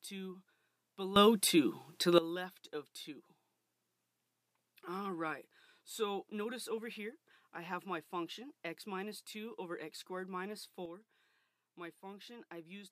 2, below 2, to the left of 2. All right, so notice over here, I have my function, x minus 2 over x squared minus 4 my function. I've used